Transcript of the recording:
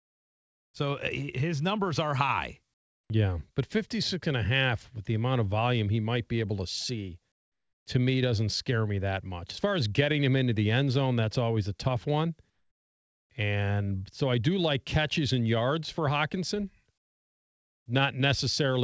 So uh, his numbers are high. Yeah. But 56 and a half with the amount of volume he might be able to see to me doesn't scare me that much. As far as getting him into the end zone, that's always a tough one. And so I do like catches and yards for Hockenson not necessarily